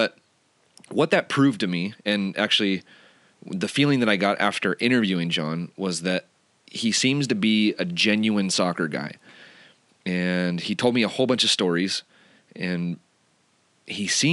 But what that proved to me, and actually the feeling that I got after interviewing John was that he seems to be a genuine soccer guy. And he told me a whole bunch of stories, and he seems